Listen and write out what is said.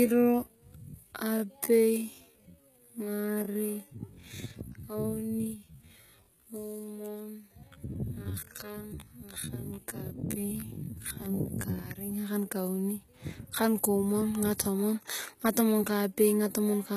Siro apei ngarei ngauni ngomwon ngakaa ngakan kapei ngakan karei ngakan kauni ngakan kamwon ngatomon ngatomon kapei ngatomon